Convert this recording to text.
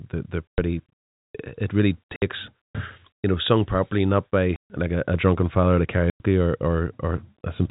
they're, they're pretty. It really takes you know, sung properly, not by like a, a drunken father at a karaoke or, or or a St